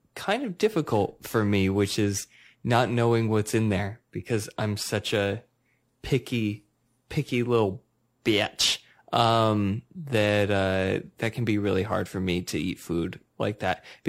kind of difficult for me, which is not knowing what's in there because I'm such a picky, picky little bitch um, that uh, that can be really hard for me to eat food like that